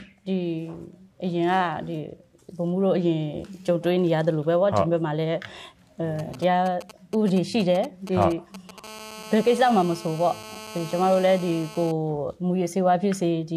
ဒီအရင်ကဒီဘုံမှုတို့အရင်ကြုံတွေးနေရတယ်လို့ပဲဗောဒီဘက်မှာလဲအဲတရားဥပဒေရှိတယ်ဒီဘယ်ကိစ္စမှမဆိုဗောကျမတို့လဲဒီကိုမူရစေဝါဖြစ်စေဒ